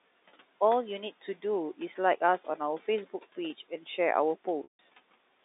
all you need to do is like us on our Facebook page and share our post